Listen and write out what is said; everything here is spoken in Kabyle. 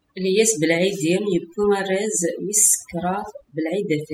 Lyes Belɛidi yewwi arraz wis kraḍ Belɛid At